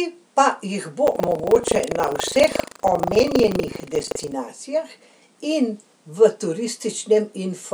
pa jih bo mogoče na vseh omenjenih destinacijah in v turističnem